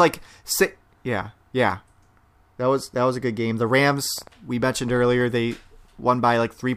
like, si- yeah, yeah, that was that was a good game. The Rams we mentioned earlier they won by like three